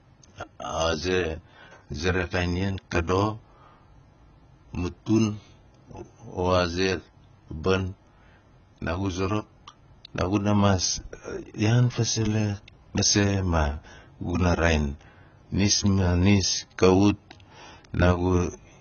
a ze, ze ra kaain ian ka doxo, matun o aa ze, ban naagu sarak, naaguna maas yaan fasali mase ma guna raain nis ma nis ka ut naagu